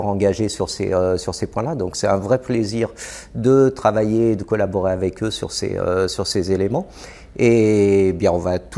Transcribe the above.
engagé sur ces, sur ces points-là. Donc, c'est un vrai plaisir de travailler et de collaborer avec eux sur ces, sur ces éléments. Et eh bien, on va tous